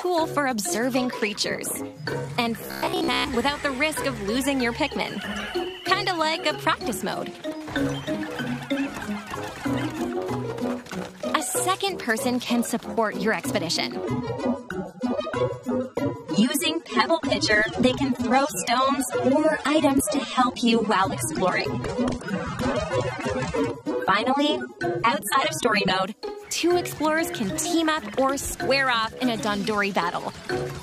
tool for observing creatures and fighting them without the risk of losing your Pikmin. Kinda like a practice mode. A second person can support your expedition. Using Pebble Pitcher, they can throw stones or items to help you while exploring. Finally, outside of story mode, two explorers can team up or square off in a Dondori battle.